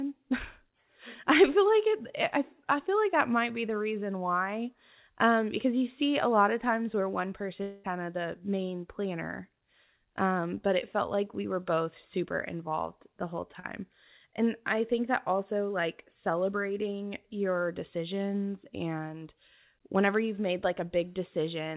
I feel like it, I, I feel like that might be the reason why. Um, because you see a lot of times where one person's kind of the main planner. Um, but it felt like we were both super involved the whole time. And I think that also like celebrating your decisions and whenever you've made like a big decision,